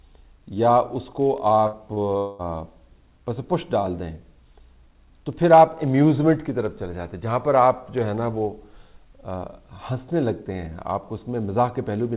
या उसको आप बस पुश डाल दें तो फिर आप एम्यूज़मेंट की तरफ चले जाते हैं जहाँ पर आप जो है ना वो हंसने लगते हैं आपको उसमें मजाक के पहलू भी